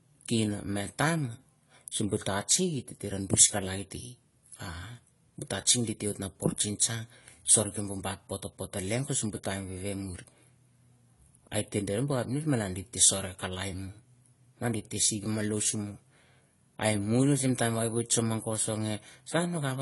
kind meh taim sim buh tah cih ita rah dush kalai teh ah. tah cih hate wohot mah porh tising tsang, sorhu han mi kour. phuto leng gis taim beh murr. Hiteh deh meh buh capnist malan giteh sorh ah kah lai. uak gi teh sick moh loh hia murr. sim taim ah chong. monggoh soh tsang ah kaph